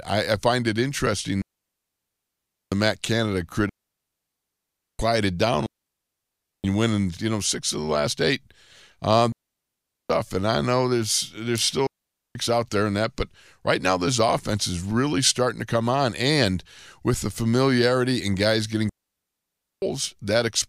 I, I find it interesting the Matt Canada criticism quieted down a mean, winning you know six of the last eight, uh, stuff. And I know there's there's still critics out there in that, but right now this offense is really starting to come on and with the familiarity and guys getting roles that